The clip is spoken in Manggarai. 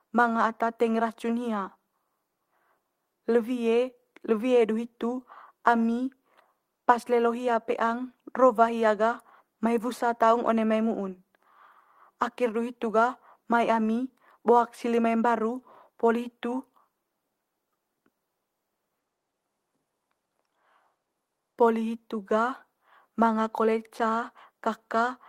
manga ata teing racun hia. Le wie, le wie du hitu ami pas lelo hia peang rowa hia gah mai wusa taung one mai mu'un. akhir du hitu gah mai ami boak sili mai mbaru poli hitu poli hitu gah manga kole ca kaka